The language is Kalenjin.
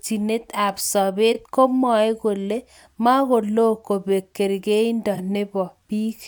terjinet ab sabet komwae kole makoloo kobek karkeindo nebo bik.